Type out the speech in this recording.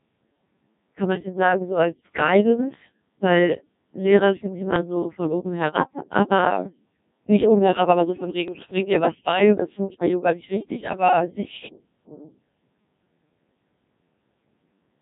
kann man es denn sagen, so als guidant, weil Lehrern finde ich immer so von oben herab, aber nicht oben herab, aber so von wegen, ich bringe dir was bei und das finde ich bei Yoga nicht richtig, aber an sich stimmt schon.